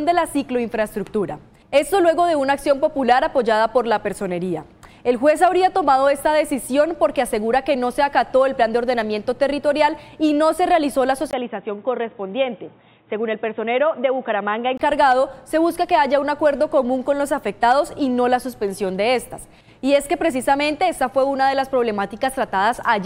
de la cicloinfraestructura. Esto luego de una acción popular apoyada por la personería. El juez habría tomado esta decisión porque asegura que no se acató el plan de ordenamiento territorial y no se realizó la socialización correspondiente. Según el personero de Bucaramanga encargado, se busca que haya un acuerdo común con los afectados y no la suspensión de estas. Y es que precisamente esa fue una de las problemáticas tratadas ayer